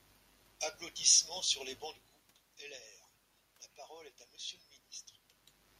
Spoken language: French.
(Applaudissements sur les bancs du groupe LR.) La parole est à Monsieur le ministre.